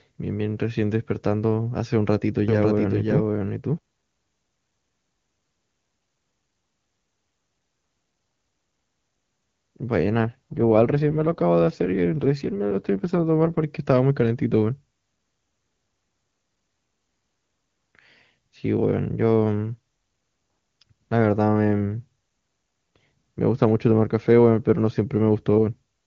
bien, bien, recién despertando hace un ratito ya, weón, ¿y tú? Buena, yo igual recién me lo acabo de hacer y recién me lo estoy empezando a tomar porque estaba muy calentito, weón. Sí, weón, yo, mm, la verdad, me, me gusta mucho tomar café, weón, pero no siempre me gustó, weón.